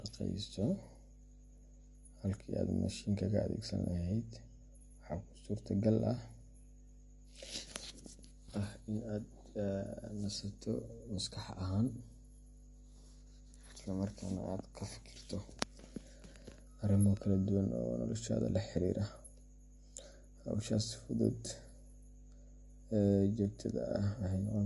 kuu suurtagal ah in aad nasato maskax ahaan, isla markaana aad ka fikirto arrimo kala duwan oo noloshaada la xiriira. Hawshaas fudud ee joogtada ah waxay noqon